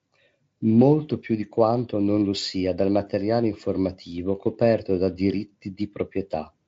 Molto più di quanto non lo sia dal materiale informativo coperto da diritti di proprietà.